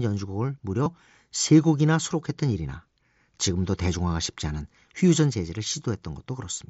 연주곡을 무려 3곡이나 수록했던 일이나 지금도 대중화가 쉽지 않은 휴유전 재즈를 시도했던 것도 그렇습니다.